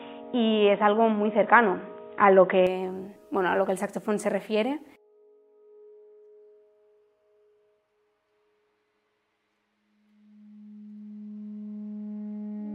Y es algo muy cercano a lo que, bueno, a lo que el saxofón se refiere.